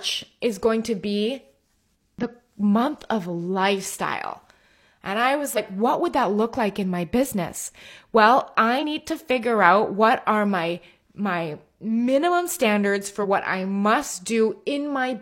is going to be the month of lifestyle. And I was like, what would that look like in my business? Well, I need to figure out what are my my minimum standards for what I must do in my